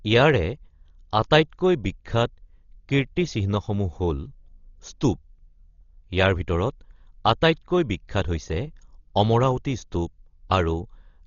ইয়াৰে আটাইতকৈ বিখ্যাত কীৰ্তিচিহ্নসমূহ হ’ল স্তুপ, ইয়াৰ ভিতৰত আটাইতকৈ বিখ্যাত হৈছে অমৰাৱতী স্তুপ আৰু